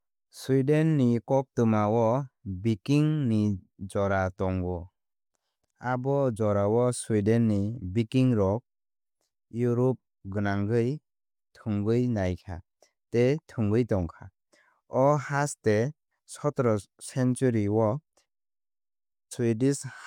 Sweden ni koktwmao Viking ni jora tongo abo jorao Sweden ni Viking rok Europe gwnangwi thwngwi naikha tei thwngwi tongkha. O haste sotoh century o Swedish